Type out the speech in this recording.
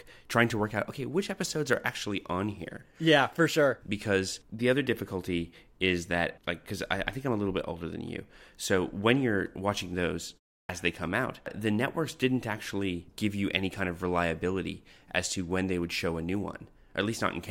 trying to work out, okay, which episodes are actually on here. Yeah, for sure. Because the other difficulty is that like because I, I, think I'm a little bit older than you. So when you're watching those as they come out, the networks didn't actually give you any kind of reliability as to when they would show a new one. at least not in